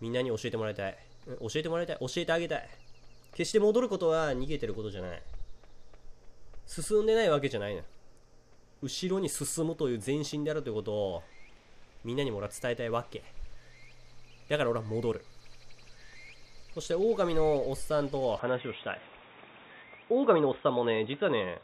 みんなに教えてもらいたい。教えてもらいたい。教えてあげたい。決して戻ることは逃げてることじゃない。進んでないわけじゃないの、よ。後ろに進むという前進であるということを、みんなにも俺は伝えたいわけ。だから俺は戻る。そして、狼のおっさんと話をしたい。狼のおっさんもね、実はね、